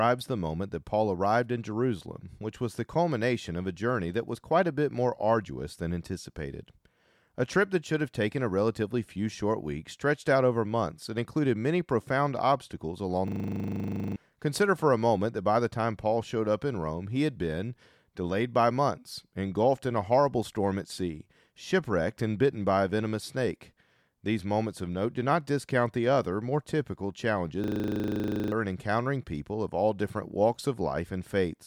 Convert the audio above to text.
the moment that Paul arrived in Jerusalem, which was the culmination of a journey that was quite a bit more arduous than anticipated. A trip that should have taken a relatively few short weeks stretched out over months and included many profound obstacles along Consider for a moment that by the time Paul showed up in Rome, he had been delayed by months, engulfed in a horrible storm at sea, shipwrecked and bitten by a venomous snake, these moments of note do not discount the other, more typical challenges and encountering people of all different walks of life and faiths.